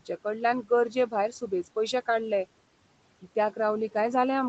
आमचे कडल्यान गरजेभायर सुबेज पयशे काडले, कित्याक रावलीं काय जालें